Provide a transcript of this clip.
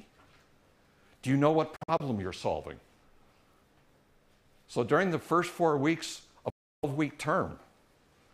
Do you know what problem you're solving? So during the first four weeks of 12 week term,